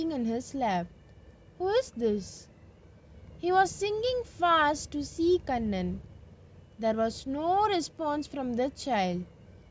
in his lap. Who is this? He was singing fast to see Kannan. There was no response from the child.